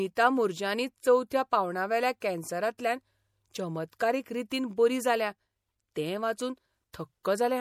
अनिता मूरजानी चवथ्या पांवणावेल्या कॅन्सरांतल्यान चमत्कारीक रितीन बरी जाल्या तें वाचून थक्क जालें